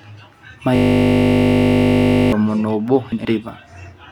mayieu tomon o obo teipa